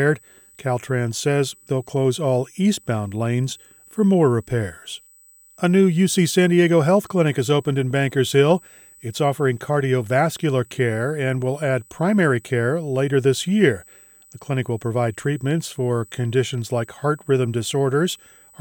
Caltrans says they'll close all eastbound lanes for more repairs. A new UC San Diego health clinic is opened in Bankers Hill. It's offering cardiovascular care and will add primary care later this year. The clinic will provide treatments for conditions like heart rhythm disorders,